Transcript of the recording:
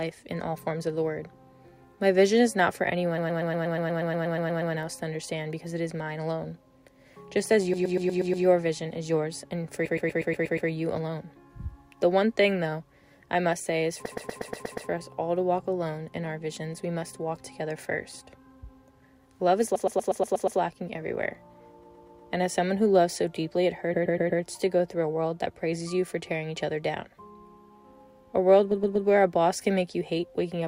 life in all forms of the word. My vision is not for anyone else to understand because it is mine alone, just as your vision is yours and for you alone. The one thing, though, I must say is for us all to walk alone in our visions, we must walk together first. Love is lacking everywhere, and as someone who loves so deeply, it hurts to go through a world that praises you for tearing each other down. A world where a boss can make you hate waking